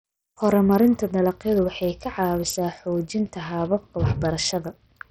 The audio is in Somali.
Horumarinta dalagyadu waxay ka caawisaa xoojinta hababka waxbarashada.